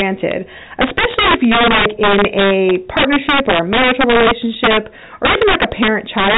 granted, especially if you're like in a partnership or a marital relationship or even like a parent child